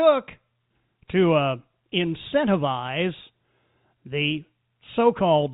took to uh, incentivize the so called